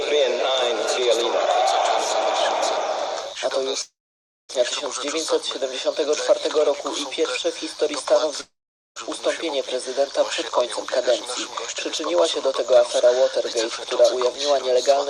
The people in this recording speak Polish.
bin ein Berliner a to już sierpnia 1974 roku i pierwsze w historii Stanów ustąpienie prezydenta przed końcem kadencji. Przyczyniła się do tego afera Watergate, która ujawniła nielegalne